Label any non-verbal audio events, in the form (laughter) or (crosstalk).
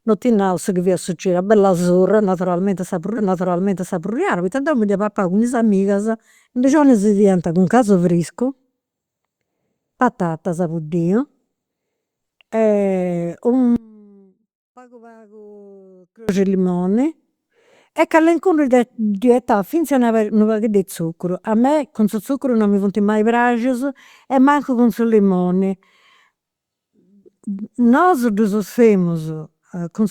Non ti nau su chi fia sucediu, una bella surra, naturalmenti a sa furriada, poita deu mi dd'ia papau cun is amigas. Is (unintelligible) si fadiant cun casu friscu, patatas a buddiu e (hesitation) e pagu pagu crosciu 'e limoni e calincunu ddi (hesitation) ddi 'etad finzas unu paghedd'e tzuccuru. A mei cun su tzuccuru non mi funt mai praxius e mancu cun su limoni. Nosu ddus femus cun